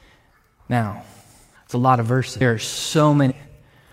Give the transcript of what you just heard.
Now, it's a lot of verses. There are so many